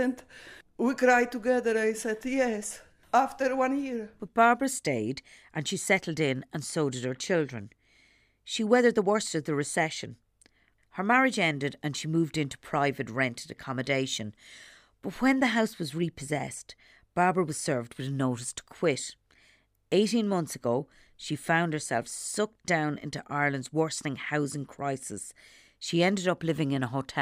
we cried together i said yes after one year. But Barbara stayed and she settled in, and so did her children. She weathered the worst of the recession. Her marriage ended and she moved into private rented accommodation. But when the house was repossessed, Barbara was served with a notice to quit. 18 months ago, she found herself sucked down into Ireland's worsening housing crisis. She ended up living in a hotel